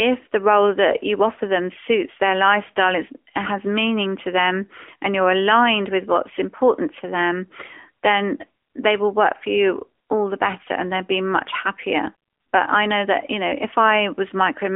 if the role that you offer them suits their lifestyle is has meaning to them and you're aligned with what's important to them then they will work for you all the better and they'll be much happier. But I know that, you know, if I was micromanaged